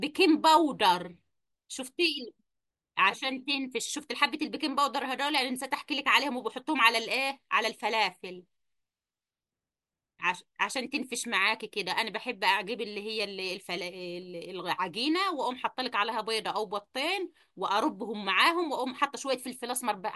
بيكنج باودر شفتي عشان تنفش شفت حبه البيكنج باودر هدول انا نسيت احكي لك عليهم وبحطهم على الايه على الفلافل عش... عشان تنفش معاكي كده انا بحب اجيب اللي هي ال- الفلا... ال- العجينه واقوم حاطلك عليها بيضه او بيضتين واربهم معاهم واقوم حاطه شويه فلفل اسمر بقى